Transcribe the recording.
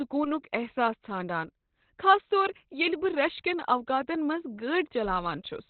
سکوٗنُک احساس ژھانٛڑان خاص طور ییٚلہ بہٕ رش کین اوقاتن منٛز گٲڑۍ چلاوان چھُس۔